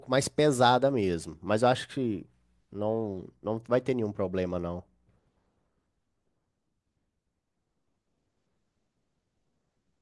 mais pesada mesmo. Mas eu acho que não, não vai ter nenhum problema, não.